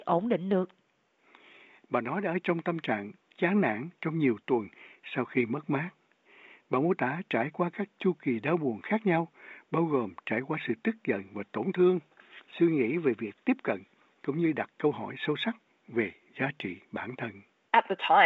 ổn định được bà nói đã ở trong tâm trạng chán nản trong nhiều tuần sau khi mất mát bà mô tả trải qua các chu kỳ đau buồn khác nhau bao gồm trải qua sự tức giận và tổn thương suy nghĩ về việc tiếp cận cũng như đặt câu hỏi sâu sắc về giá trị bản thân. At the